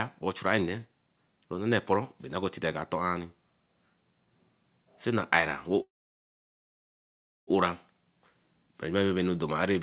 rah or ehurah nne nne eporoh anu rakatiteh ka toh rah eh. See nna ah airah weh owrah, bay nnu deray